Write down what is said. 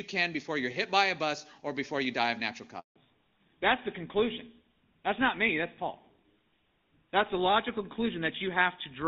can before you're hit by a bus or before you die of natural causes. That's the conclusion. That's not me, that's Paul. That's the logical conclusion that you have to